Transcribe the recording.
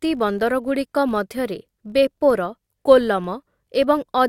ବନ୍ଦରଗୁଡ଼ିକ ମଧ୍ୟରେ ବେପୋର, କୋଲ୍ଲମ ଏବଂ